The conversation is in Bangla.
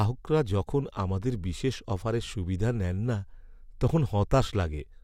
গ্রাহকরা যখন আমাদের বিশেষ অফারের সুবিধা নেন না, তখন হতাশ লাগে।